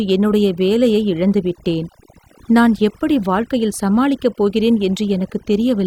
என்னுடைய வேலையை இழந்து விட்டேன், நான் எப்படி வாழ்க்கையில் சமாளிக்கப் போகிறேன் என்று எனக்குத் தெரியவில்லை.